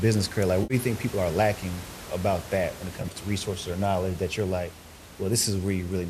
business credit? Like, do you think people are lacking about that when it comes to resources or knowledge that you're like, well, this is where you really